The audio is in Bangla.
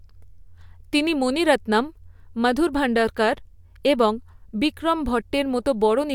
তিনি মণি রত্নম, মধুর ভান্ডারকর এবং বিক্রম ভট্টের মতো বড়